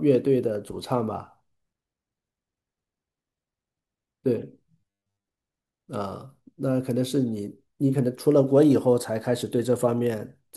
乐队的主唱吧？对啊，那可能是你，你可能出了国以后才开始对这方面，